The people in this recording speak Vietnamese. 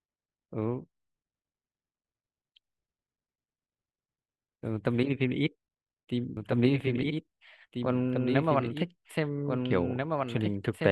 ừ, ừ tâm lý thì phim ít Tim- tâm lý thì phim ít còn nếu mà bạn thích xem kiểu truyền hình thực